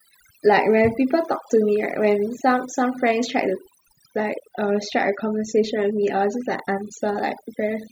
like when people talk to me right when some some friends tried to like uh strike a conversion with me I will just like answer like very